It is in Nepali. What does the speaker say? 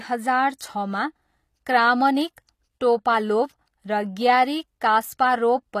हजार छमा, क्रामनिक, टोपालोभ र ग्यारी कास्पारोभपछि